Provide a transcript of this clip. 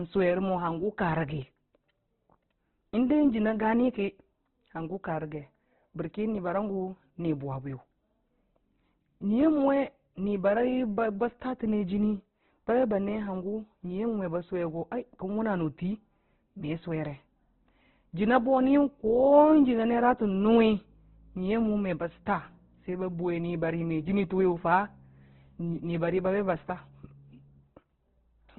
sʊwerəmo hangu ka rəgi indai Jəna gani ki hənga ka gəre bəri ni barangʊ Ni bʊwa bwiyʊ nyui ya mʊwe ni bari ba sʊta təne jəni ba be bane hang nyuiyamu we meba sʊwe go kəgə wʊna ti me sʊwere jəna boniyʊ ko Jəna nera tə nʊwi nyiya mʊwe meba sʊta sai ba bʊwe nibari me jʊni tʊwi wʊ fa ma Nibari ba be ba sʊta